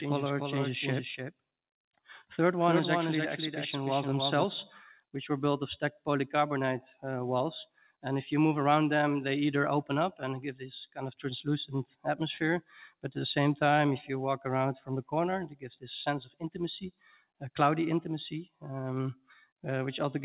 changes color, changes shape. Third one is actually the exhibition walls themselves, which were built of stacked polycarbonate uh, walls. And if you move around them, they either open up and give this kind of translucent atmosphere, but at the same time, if you walk around from the corner, it gives this sense of intimacy, a uh, cloudy intimacy, um, uh, which